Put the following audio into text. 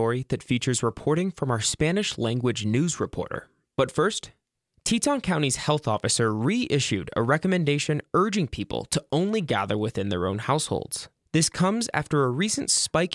story that features reporting from our Spanish language news reporter. But first, Teton County's health officer reissued a recommendation urging people to only gather within their own households. This comes after a recent spike